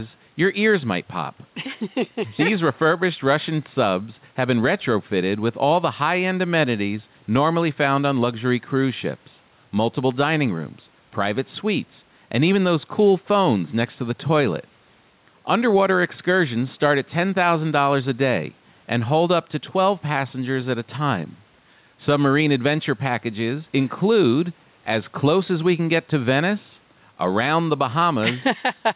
your ears might pop. These refurbished Russian subs have been retrofitted with all the high end amenities normally found on luxury cruise ships multiple dining rooms, private suites, and even those cool phones next to the toilet. Underwater excursions start at $10,000 a day and hold up to 12 passengers at a time. Submarine adventure packages include As Close as We Can Get to Venice, around the Bahamas,